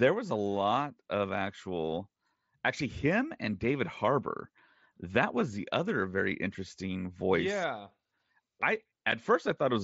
was a lot of actual, actually, him and David Harbour. That was the other very interesting voice. Yeah, I at first I thought it was